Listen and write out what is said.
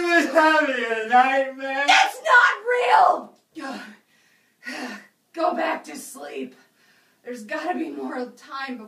nightmare. That's not real! Go back to sleep. There's gotta be more time